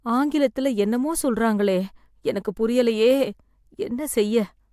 ஆங்கிலத்துல என்னமோ சொல்றாங்களே, எனக்கு புரியலையே, என்ன செய்ய.